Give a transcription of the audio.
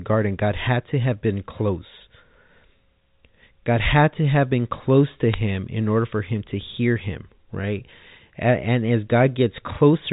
garden, God had to have been close. God had to have been close to him in order for him to hear him, right? And as God gets closer